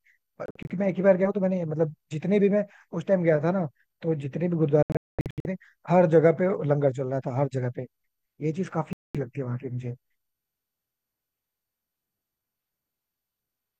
अ, क्योंकि मैं एक ही बार गया हूँ तो मैंने मतलब जितने भी मैं उस टाइम गया था ना तो जितने भी गुरुद्वारा मैंने विजिट किए थे हर जगह पे लंगर चल रहा था हर जगह पे ये चीज काफी लगती है वहाँ की मुझे